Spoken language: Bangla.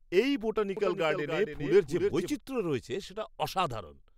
এই বোটানিক্যাল গার্ডেনে ফুলের যে বৈচিত্র্য রয়েছে সেটা অসাধারণ!